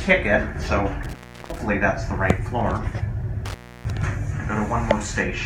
ticket, so hopefully that's the right floor. Go to one more station.